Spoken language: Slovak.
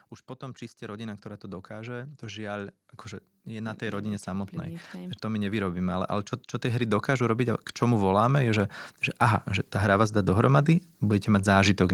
Už potom, či ste rodina, ktorá to dokáže, to žiaľ, akože je na tej rodine samotnej. Že to my nevyrobíme. Ale, ale čo, čo tie hry dokážu robiť a k čomu voláme, je, že, že aha, že tá hra vás dá dohromady, budete mať zážitok nejaký